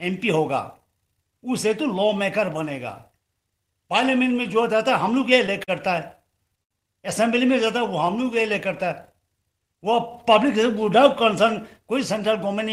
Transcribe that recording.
MP होगा उससे तो लॉ मेकर बनेगा पार्लियामेंट में जो जाता है हम लोग ये ले करता है असेंबली में जाता है वो हम लोग ये ले करता है वो पब्लिक से विदाउट कंसर्न कोई सेंट्रल गवर्नमेंट